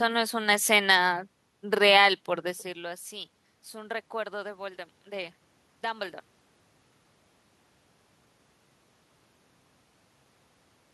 no es una escena real, por decirlo así. Es un recuerdo de Voldem- de Dumbledore.